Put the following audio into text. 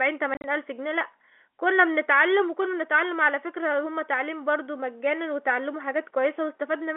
تمانين ألف جنيه لأ كنا بنتعلم وكنا بنتعلم على فكرة هما تعليم برضو مجانا وتعلموا حاجات كويسة واستفدنا